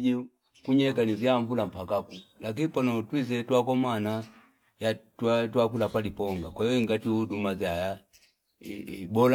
jiju. Kunye kanizi ya mkula mpakaku. Laki pono utuize tuwa kumana ya tuwa kulapali ponga. Kwayo ingati udumasa ya bola